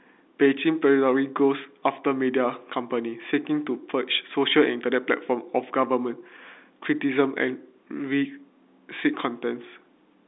Beijing periodically goes after media company seeking to purge social and internet platform of government criticism and